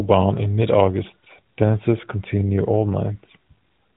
Obon in mid-August, dances continue all night.